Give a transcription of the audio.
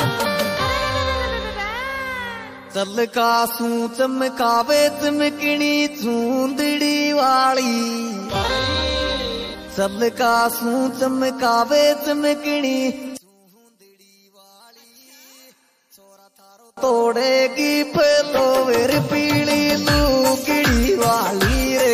सलका सू चमकावे चमकणी चूंदड़ी वाली सबका सू चमकावे चमकणी सूहुंदड़ी वाली अच्छा। सोरा थारो तोड़ेगी पेलो फलोवेर पीली लूकड़ी वाली